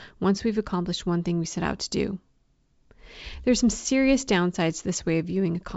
once we've accomplished one thing we set out to do. There's some serious downsides to this way of viewing